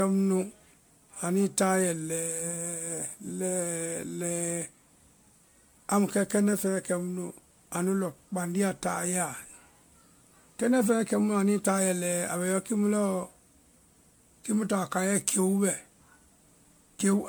munu anuĩ tayɛɛ lɛɛ, lɛɛ, lɛɛ, amu kɛ kɛndɛ feŋ kɛ mu nu anu lɔ kpandia tayɛa. Kɛndɛ feŋɛ kɛmu anuĩ tayɛa lɛɛ, a bɛ yɔ kiimu lɔɔ, kiimu taɔ kaiɛ kéwu bɛ, kéwu